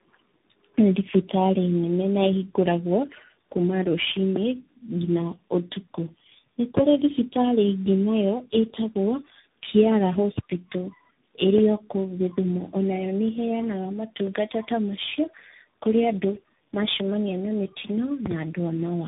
nĩ thibitarĩ nene na ĩhingũragwo kuma rũciinĩ nginya ũtukũ. Nĩ kũrĩ thibitarĩ ĩngĩ nayo ĩtagwo Kiara Hospital ĩrĩ o kũu gĩthumo. Ona nayo nĩheanaga motungata ta macio kũrĩ andũ macemania na mĩtino na andũ a